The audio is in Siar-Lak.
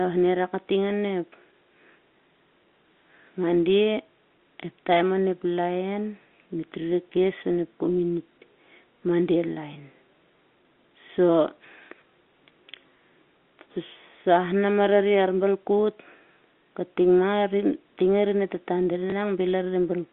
na i rak kating on ep monde ep taem on ep laen, met rere kes on ep monde laen. sah na mara re arbalkut, ting are tata dira e nana bel are balkut.